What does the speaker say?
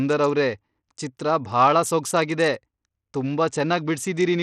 ಸುಂದರ್ ಅವ್ರೇ, ಚಿತ್ರ ಭಾಳ ಸೊಗ್ಸಾಗಿದೆ! ತುಂಬಾ ಚೆನ್ನಾಗ್ ಬಿಡ್ಸಿದೀರಿ